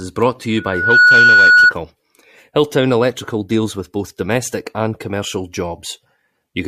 is brought to you by Hilltown Electrical. Hilltown Electrical deals with both domestic and commercial jobs. You can